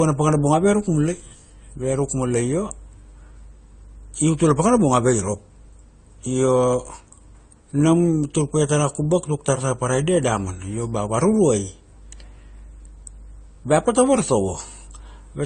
na pakana bung ave ruk mulai, ave ruk mulai io i utula pakana bung ave irop. Io nam itur pa ia ta ra Kubak tuk tar ta ra Paraide damana. Io ba a Varuruai, bea pata vartovo, ave